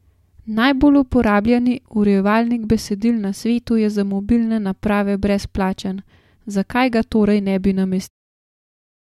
Najbolj uporabljani urejevalnik besedil na svetu je za mobilne naprave brezplačen, zakaj ga torej ne bi namestili?